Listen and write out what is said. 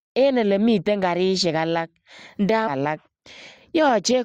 en elemiten karisiek alak. Yoche